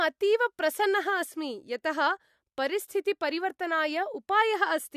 अतीव प्रसन्नः अस्मि यतः परिस्थितिपरिवर्तनाय उपायः अस्ति।